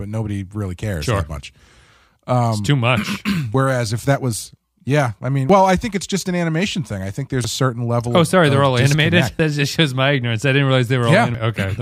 but nobody really cares sure. that much. Um, it's too much. whereas if that was, yeah, I mean, well, I think it's just an animation thing. I think there's a certain level. Oh, sorry, of, they're all disconnect. animated. that just shows my ignorance. I didn't realize they were all animated. Okay, that